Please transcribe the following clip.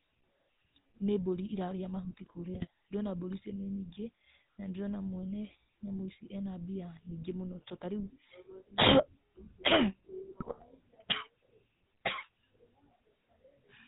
nĩ mbũri irarĩa mahuti kũrĩa ndĩrona mbũri icio nĩ nyingĩ na nĩndĩrona, mwene nyamũ ici ena mbia nyingĩ mũno to tarĩu.